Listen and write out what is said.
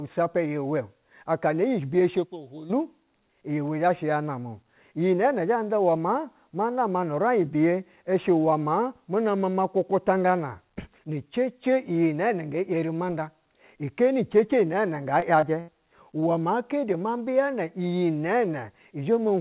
gbota ni wɛ. Akan iyi biye shepi o hwolu, iyi wɛ zhashɛ ya nama iyi nɛɛnɛ zhɛ nda uwɛ maa ma nama nu raiɧ biye shɛ uwɛ maa mu na mama kukutangana ni cece ni yi nɛɛ nɛ nge eri ma nda ken cece nɛɛnɛ nga yajɛ uwɛ maa kede ma mbiyana iyi nɛɛ nɛ, zhɛ mo